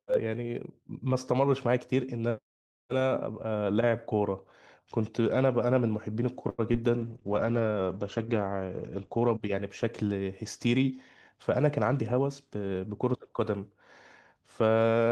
يعني ما استمرش معايا كتير ان انا ابقى لاعب كوره كنت انا ب... انا من محبين الكوره جدا وانا بشجع الكوره ب- يعني بشكل هستيري فانا كان عندي هوس ب... بكره القدم ف